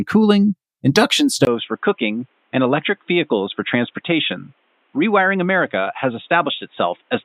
and cooling, induction stoves for cooking, and electric vehicles for transportation, Rewiring America has established itself as